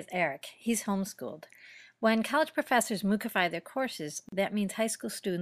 is Eric. He's homeschooled. When college professors MOOCify their courses, that means high school students,